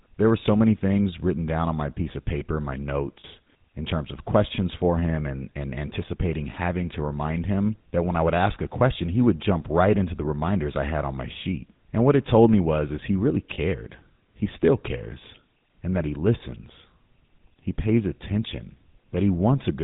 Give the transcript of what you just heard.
There were so many things written down on my piece of paper, my notes, in terms of questions for him and, and anticipating having to remind him that when I would ask a question, he would jump right into the reminders I had on my sheet. And what it told me was is he really cared. He still cares. And that he listens. He pays attention. That he wants a good